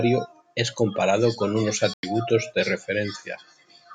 es comparado con unos atributos de referencia.